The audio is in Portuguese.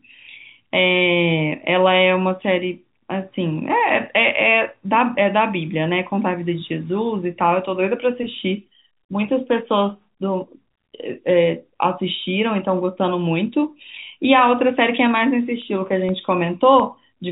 É, ela é uma série, assim, é, é, é da, é da Bíblia, né? Contar a vida de Jesus e tal. Eu tô doida pra assistir. Muitas pessoas do- é, é, assistiram e estão gostando muito. E a outra série que é mais nesse estilo que a gente comentou, de